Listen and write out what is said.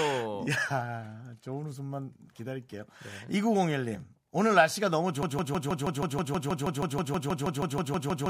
야 좋은 웃음만 기다릴게요. 네. 2901님 오늘 날씨가 너무